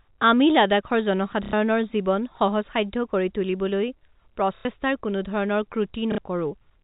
আমি লাডাখৰ জনসাধাৰণৰ জীৱন সহজসাধ্য কৰি তুলিবলৈ প্ৰচেষ্টাৰ কোনোধৰণৰ ক্ৰুটি নকৰোঁঃ